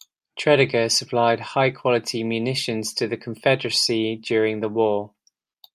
Tredegar supplied high-quality munitions to the Confederacy during the war.